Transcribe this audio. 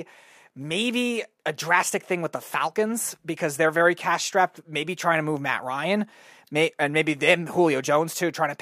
maybe a drastic thing with the Falcons because they're very cash strapped. Maybe trying to move Matt Ryan may, and maybe them, Julio Jones too, trying to